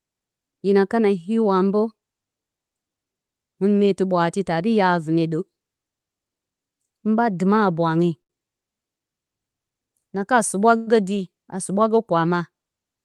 Hin kana hiwo a mbǝ, hɨn meetɨ ɓwaarati taa dɨ yara a vɨne ɗǝng. Hɨn ɓa dɨma a habwaange, na ka suɓwa gǝ dii a suɓwa gǝ kwaama,